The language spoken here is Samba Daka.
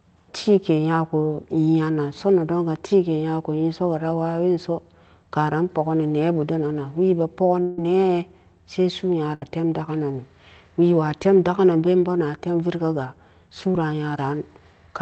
ti ke yaku yin nan so neddonga tike yak yin so ga a wawenso karan puk ke ni nebudan nanna we'a be a po keni sai su'uyara tem dakenin we wai tem dakenanbe a be na tem virka gai su'ua yaran ka